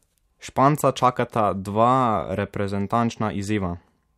Španca čakata dva reprezentančna izziva.